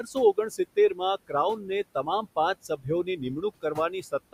ઓગણ સિત્તેરમાં ક્રાઉનને તમામ પાંચ સભ્યોની નિમણૂક કરવાની સત્તા